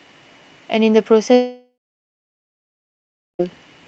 and in the process